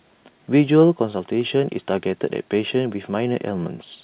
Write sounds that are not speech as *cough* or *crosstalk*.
*noise* virtual consultation is targeted at patients with minor ailments